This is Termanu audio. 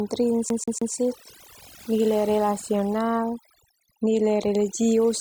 intrinsik, nilai relasional, nilai religius,